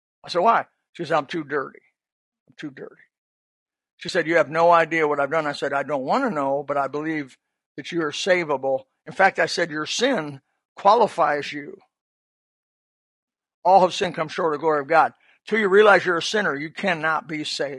i said why she says i'm too dirty i'm too dirty she said you have no idea what i've done i said i don't want to know but i believe that you are savable in fact i said your sin qualifies you all have sinned come short of the glory of god till you realize you're a sinner you cannot be saved